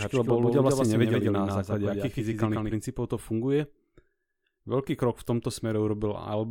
lebo ľudia vlastne nevedeli na základe akých fyzikálnych princípov to funguje. Veľký krok v tomto smere urobil Albert